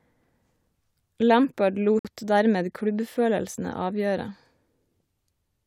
Lampard lot dermed klubbfølelsene avgjøre.